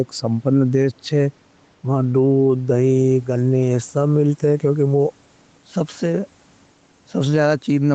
एक संपन्द देश छे। महां दूद, दही, गन्नी ये सब मिलते हैं, क्योंकि वो सबसे सबसे ज़्यादा चीदन